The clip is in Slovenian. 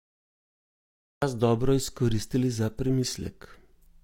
čas dobro izkoristili za premislek?